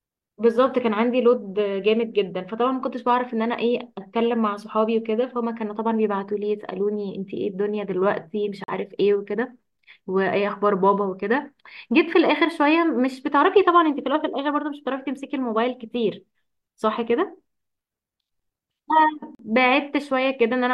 بالظبط كان عندي لود جامد جدا فطبعا ما كنتش بعرف ان انا ايه اتكلم مع صحابي وكده فهم كانوا طبعا بيبعتوا لي يسالوني انت ايه الدنيا دلوقتي مش عارف ايه وكده وايه اخبار بابا وكده جيت في الاخر شويه مش بتعرفي طبعا انت في الاول في الاخر برضه مش بتعرفي تمسكي الموبايل كتير صح كده بعدت شويه كده ان انا